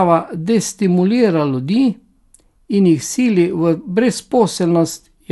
destimulira ljudi in jih sili v brezposelnost,